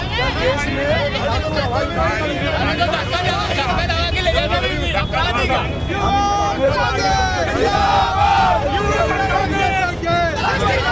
गाड़ी